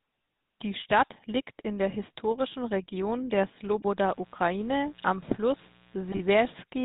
Die Stadt liegt in der historischen Region der Sloboda-Ukraine am Fluss Siwerskyj